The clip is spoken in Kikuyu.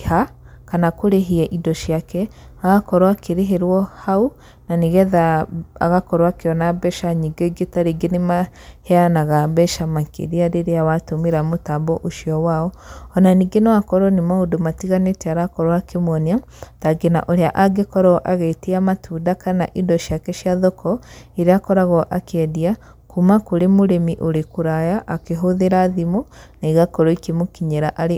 kana kũrĩhia indo ciake. Agakorwo akĩrĩhĩrwo hau, na nĩgetha agakorwo akĩona mbeca nyinga ingĩ, tarĩngĩ nĩ maheanaga mbeca makĩria rĩrĩa watũmĩra mũtambo ũcio wao. Ona ningĩ no akorwo nĩ maũndũ matiganĩte arakorwo akĩmuonia, ta ngina ũrĩa angĩkorwo agĩtia matunda kana indo ciake cia thoko, irĩa akoragwo akĩendia, kuuma kũrĩ mũrĩmi ũrĩ kũraya, akĩhũthĩra thimũ, na igakorwo ikĩmũkinyĩra arĩ